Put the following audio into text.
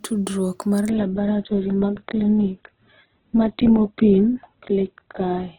tudruok mag laboratori mag klinik ma timo pim, klik kae.